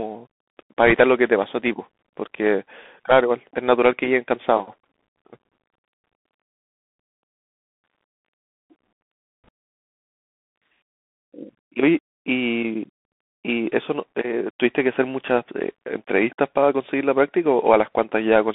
como para evitar lo que te pasó a ti, po. Porque, claro, igual, es natural que lleguen cansados. Y, oye, y ¿Y eso no- eh, tuviste que hacer muchas eh, entrevistas para conseguir la práctica o, o a las cuantas ya